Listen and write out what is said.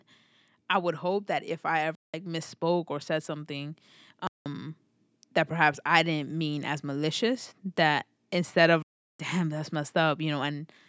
i would hope that if i ever like misspoke or said something um that perhaps i didn't mean as malicious that instead of damn that's messed up you know and